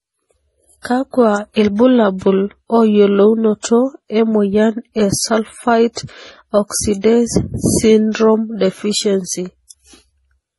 kakwa ilbulabul oyiolounoto emoyian e Sulfite oxidase sydrome deficiency?